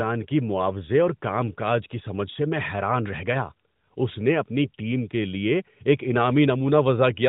کی معاوضے اور کام کاج کی سمجھ سے میں حیران رہ گیا۔ اس نے اپنی ٹیم کے لیے ایک انعامی نمونہ وضع کیا